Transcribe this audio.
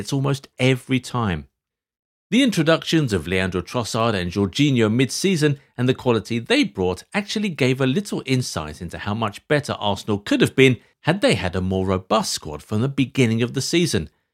almost every time. The introductions of Leandro Trossard and Jorginho mid season and the quality they brought actually gave a little insight into how much better Arsenal could have been had they had a more robust squad from the beginning of the season.